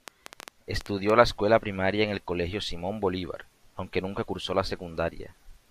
Estudió la escuela primaria en el Colegio Simón Bolívar, aunque nunca cursó la secundaria.